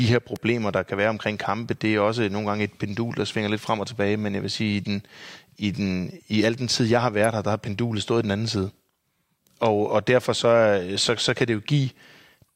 de her problemer, der kan være omkring kampe, det er også nogle gange et pendul, der svinger lidt frem og tilbage, men jeg vil sige, i, den, i, den, i al den tid, jeg har været her, der har pendulet stået i den anden side. Og, og derfor så, så, så kan det jo give,